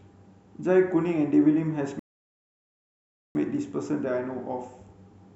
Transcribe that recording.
Zai Kuning and David Lim has met this person that I know of